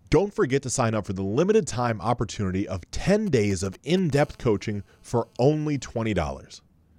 Don't forget to sign up for the limited time opportunity of 10 days of in depth coaching for only $20.